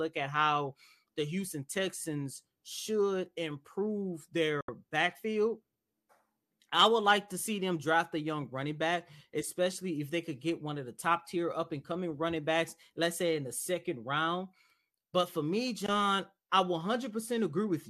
look at how the Houston Texans – should improve their backfield. I would like to see them draft a young running back, especially if they could get one of the top tier up and coming running backs, let's say in the second round. But for me, John, I 100% agree with